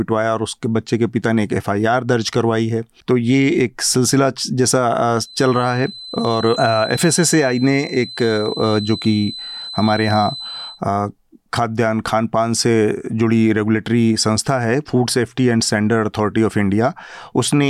पिटवाया और उसके बच्चे के पिता ने एक एफ दर्ज करवाई है तो ये एक सिलसिला जैसा चल रहा है और एफ एस ने एक जो कि हमारे यहाँ खाद्यान्न खान पान से जुड़ी रेगुलेटरी संस्था है food safety and standard authority of India उसने